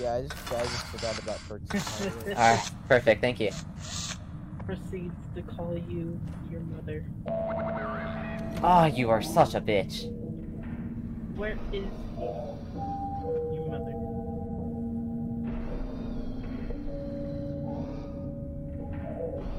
yeah, I just, I just forgot about Percy. Alright, perfect, thank you. Proceeds to call you your mother. Ah, oh, you are such a bitch. Where is your mother?